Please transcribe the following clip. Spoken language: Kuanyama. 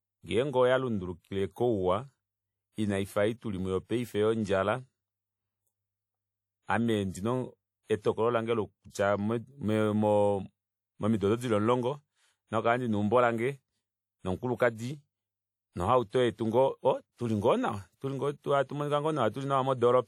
ngenge oyalundulukile kouwa ina ifa ei tuli muyo paife yondjala ame ondina etokolo lange loku tya mo mimido odo dili omulongo ondina okukala ndina eumbo lange nomukulukadi nohauto yetu ngoo oo tuli ngoo nawa hatu monika nawa tuli nawa modoropa